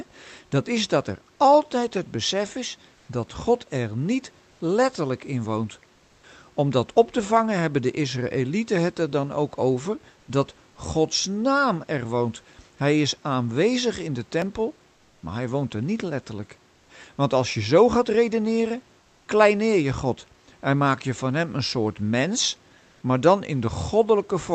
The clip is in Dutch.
dat is dat er altijd het besef is dat God er niet letterlijk in woont. Om dat op te vangen hebben de Israëlieten het er dan ook over dat Gods naam er woont. Hij is aanwezig in de tempel, maar hij woont er niet letterlijk. Want als je zo gaat redeneren, kleineer je God en maak je van hem een soort mens, maar dan in de goddelijke